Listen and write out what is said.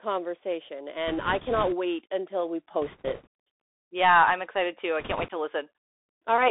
conversation, and I cannot wait until we post it. Yeah, I'm excited too. I can't wait to listen. All right,